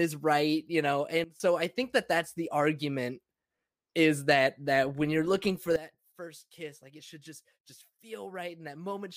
is right you know and so i think that that's the argument is that that when you're looking for that first kiss like it should just just feel right and that moment